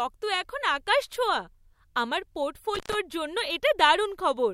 তো এখন আকাশ ছোঁয়া! আমার পোর্টফোলিওর জন্য এটা দারুণ খবর।